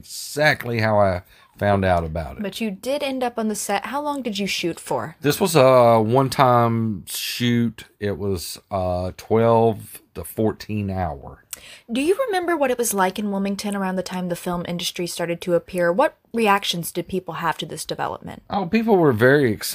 exactly how I found out about it. But you did end up on the set. How long did you shoot for? This was a one time shoot, it was uh, 12 to 14 hour. Do you remember what it was like in Wilmington around the time the film industry started to appear? What reactions did people have to this development? Oh, people were very